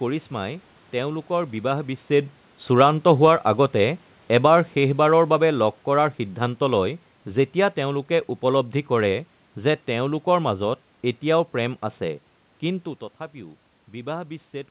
কৰিশ্মাই তেওঁলোকৰ বিবাহ-বিচ্ছেদ চূড়ান্ত হোৱাৰ আগতে এবাৰ শেষবাৰৰ বাবে লগ কৰাৰ সিদ্ধান্ত লয়, যেতিয়া তেওঁলোকে উপলব্ধি কৰে যে তেওঁলোকৰ মাজত এতিয়াও প্ৰেম আছে কিন্তু তথাপিও বিবাহ-বিচ্ছেদ